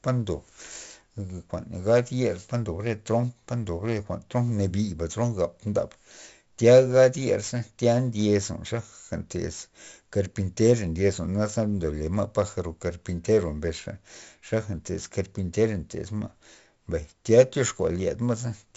pa ndob jwa'n ngat yer pa ndob re tronk pa ndon re jwa'n tronk nabiba tronk ndab tya gad yerza tya ndye xaja ntez karpintera ndyez jwa'naza ma' pajaro karpintero mbes xa xaja ntez karpintera ntez ma' mbay tya tyoxkua lyed ma' za